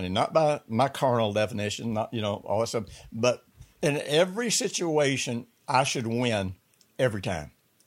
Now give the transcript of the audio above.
not by my carnal definition, not, you know, all that stuff. But in every situation, I should win every time.